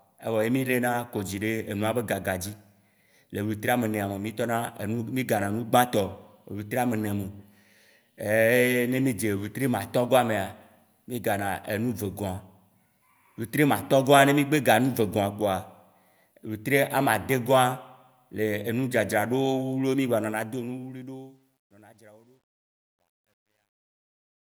Evɔ ye mì lena kodzui ɖe enua be gaga dzi, le wetri amene me mì gana nu gbãtɔ le wetri ame ene me, ye ne mì dze wetri atɔ̃gɔa mea, mì gana nu vegɔa. Wetri amatɔ̃gɔa ne mì gbe ga nu vegɔ̃a kpoa, wetri ameadegɔ̃a enu dzadzra ɖo mì gba nɔna do nu wluiwlui ɖowo, nɔna dzra wo ɖo kpoa eblia edzena